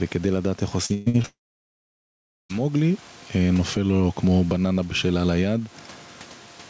וכדי לדעת איך עושים אש, ומוגלי אה, נופל לו כמו בננה בשלה ליד,